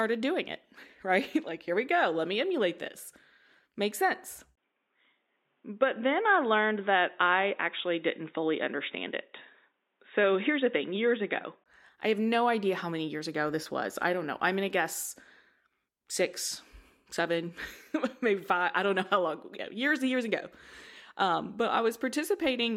started doing it, right? like, here we go. Let me emulate this. Makes sense. But then I learned that I actually didn't fully understand it. So here's the thing years ago, I have no idea how many years ago this was. I don't know. I'm going to guess six, seven, maybe five, I don't know how long ago, years and years ago. Um, but I was participating